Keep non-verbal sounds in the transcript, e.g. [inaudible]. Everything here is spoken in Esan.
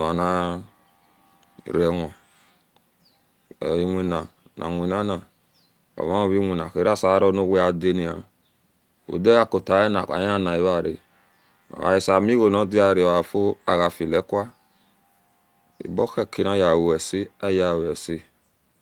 novanire wn [hesitation] ohiwina nawina na ogaou iwenhire asean ho weadi ni odirako tana weahina hera re osemiguo naji ao afio agafilecoa abohkeniye-uhise auhise